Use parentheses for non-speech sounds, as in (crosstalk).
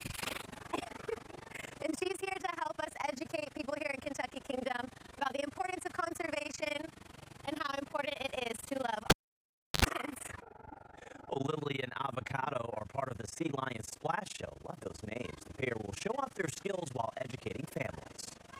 (laughs) and she's here to help us educate people here in Kentucky Kingdom about the importance of conservation and how important it is to love our oceans. Lily and Avocado are part of the Sea Lion Splash Show. Love those names. The pair will show off their skills while educating families.